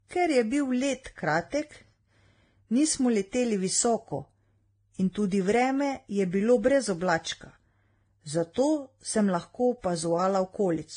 Ker je bil let kratek, nismo leteli visoko in tudi vreme je bilo brez oblačka, zato sem lahko opazovala okolico.